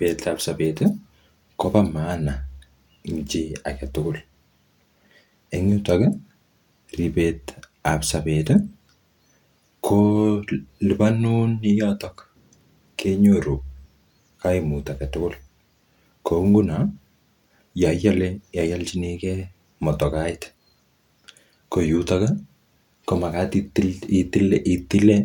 Ripet ap sabet, kobo maana ing chii age tugul. Eng yutok, ripet ap sabet, ko lipanun ing yotok kenyoru kaimut age tugul. Kou nguno, yo iale, yo ialchinikei motokait, ko yutok ko magat itile-itile-itile